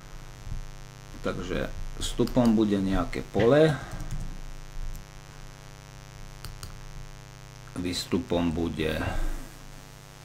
Takže vstupom bude nejaké pole, výstupom bude